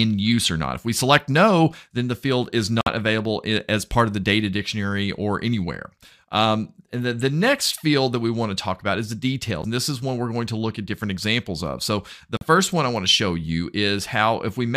in use or not. If we select no, then the field is not available as part of the data dictionary or anywhere. Um, and the, the next field that we want to talk about is the details. And this is one we're going to look at different examples of. So the first one I want to show you is how if we